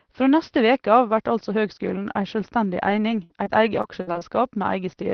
Frå neste veke av vert altså høgskulen ei sjølvstendig eining, eit eige aksjeselskap med eige styre.